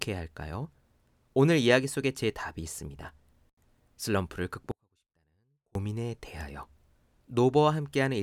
할까요? 오늘 이야기 속에 제 답이 있습니다. 슬럼프를 극복하고 고민에 대하여 노버와 함께하는